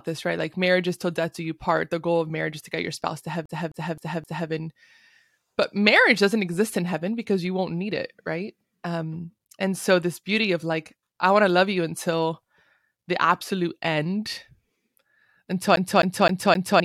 this right like marriage is till death do you part the goal of marriage is to get your spouse to heaven but marriage doesn't exist in heaven because you won't need it right um and so this beauty of like i want to love you until the absolute end until i